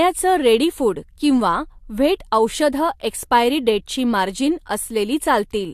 प्राण्याचं ready food किंवा vet औषधं expiry डेटची मार्जिन असलेली चालतील.